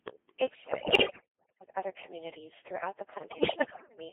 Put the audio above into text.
It shared this aspect with other communities throughout the plantation economy